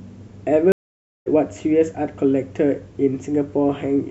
ever what serious art collector in Singapore hang